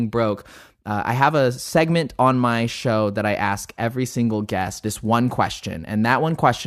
broke, uh, I have a segment on my show that I ask every single guest this one question. And that one question